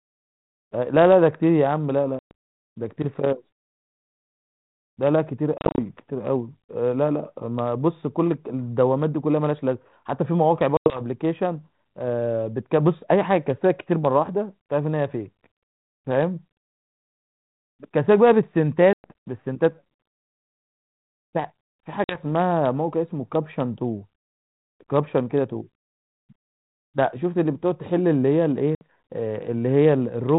آه، لا لا ده كتير يا عم لا لا ده كتير فعلا لا لا كتير قوي كتير قوي آه، لا لا ما بص كل الك- الدوامات دي كلها مالهاش لازمه حتى في مواقع برضو ابلكيشن بتبص اي حاجه تكسبك كتير مره واحده تعرف ان هي فيك فاهم كسبك بقى بالسنتات بالسنتات في في حاجه اسمها موقع اسمه كابشن 2 كابشن كده 2 ده شفت اللي بتقعد تحل اللي هي الايه آه، اللي هي ال- الروبوت